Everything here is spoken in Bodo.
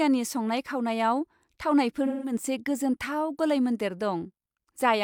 जायगानि संनाय खावनायाव थावनायफोरनि मोनसे गोजोनथाव गलायमोन्देर दं, जाय